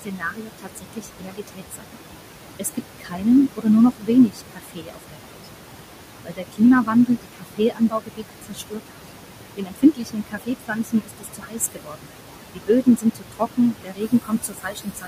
Szenario tatsächlich Realität sein. Es gibt keinen oder nur noch wenig Kaffee auf der Welt, weil der Klimawandel die Kaffeeanbaugebiete zerstört hat. Den empfindlichen Kaffeepflanzen ist es zu heiß geworden. Die Böden sind zu trocken, der Regen kommt zur falschen